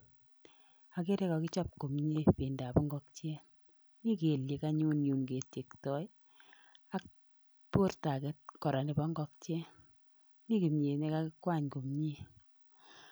agere kagichop komnyee pendo ab ngokiet mi kelyek anyun yun ketyektoi ak porto age koraa nepo ngokiet mi kimnyet ne kagikwany komnyee